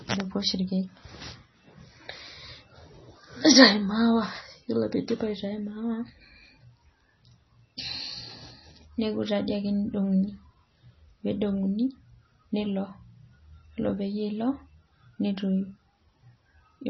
iosh ilkeek nitayu imaawa, ore pee eitayu maawa, neku taa dii ake nidonguni, ore pee idonguni, nilo, ore peyie ilo, netoyu,